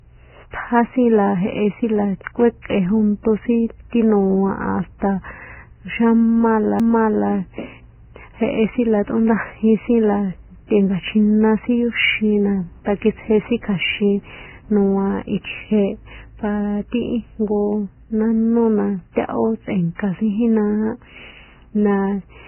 tja sin la jehe sin la kuékꞌejonto sin ti noa a, hasta xámá la jehe sin la tꞌóndajin sin la tꞌe̱nka̱chjina sinxin na takitsje sin kja̱xin noa itje, para ti íjnko nánó na táhpo tsꞌe̱nka sin jínaá, na